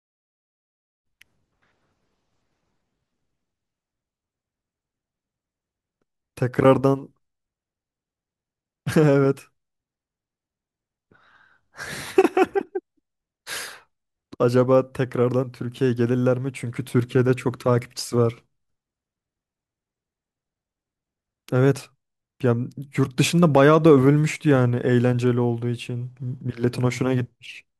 biraz düzeltin. Tekrardan evet. Acaba tekrardan Türkiye'ye gelirler mi? Çünkü Türkiye'de çok takipçisi var. Evet. Ya yurt dışında bayağı da övülmüştü yani eğlenceli olduğu için. Milletin hoşuna gitti.